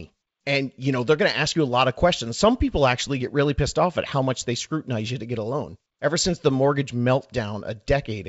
And, you know, they're going to ask you a lot of questions. Some people actually get really pissed off at how much they scrutinize you to get a loan. Ever since the mortgage meltdown a decade